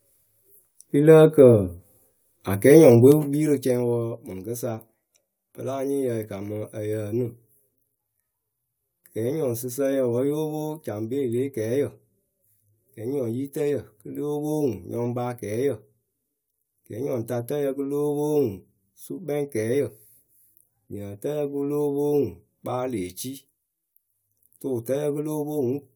yɨ lǝ́ǝ kǝ akɛɛnyɔŋpɨ we pɨ kpii rɨ cɛŋwǝ nɨŋkɨsa. Pɨla anyɩŋyǝ yɨ kamɨ ǝyǝ ǝnɨ: Kɛɛnyɔŋsɨsǝŋyǝ wǝ́ yóo pwo Caŋkpeelekɛɛyǝ Kɛɛnyɔŋyitǝyǝ yɨ lóo pwo ŋwɨ nyɔŋkpaakɛɛyǝ Kɛɛnyɔŋtatǝyǝ kɨ lóo pwo ŋwɨ sukpɛŋkɛɛyǝ, niǝǝtǝǝ kɨ lóo pwo ŋwɨ kpaalɨeci tʊʊtǝǝ kɨ lóo pwo ŋwɨɨ